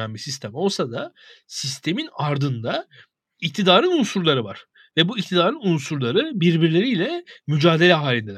bir sistem olsa da sistemin ardında iktidarın unsurları var. Ve bu iktidarın unsurları birbirleriyle mücadele halindeler